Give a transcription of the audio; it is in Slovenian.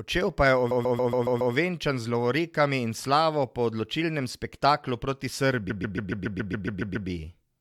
Odšel pa je ovenčan z lovorikami in slavo po odločilnem spektaklu proti Srbiji.